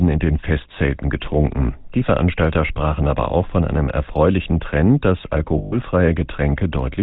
in den Festzelten getrunken. Die Veranstalter sprachen aber auch von einem erfreulichen Trend, dass alkoholfreie Getränke deutlich